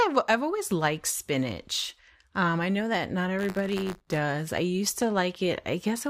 I've, I've always liked spinach. Um, I know that not everybody does. I used to like it. I guess it